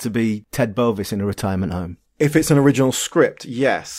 to be Ted Bovis in a retirement home? If it's an original script, yes.